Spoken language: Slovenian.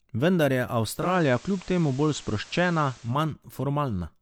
Vendar je Avstralija kljub temu bolj sproščena, manj formalna.